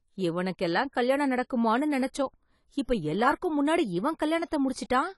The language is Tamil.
இவனுக்கெல்லாம் கல்யாணம் நடக்குமான்னு நினைச்சோம் இப்ப எல்லாருக்கும் முன்னடி இவன் கல்யாணத்த முடிச்சிட்டான்